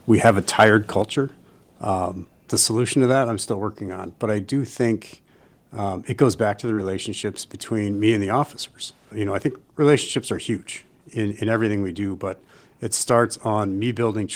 we have a tired culture. Um, the solution to that I'm still working on, but I do think um, it goes back to the relationships between me and the officers. You know, I think relationships are huge in, in everything we do, but it starts on me building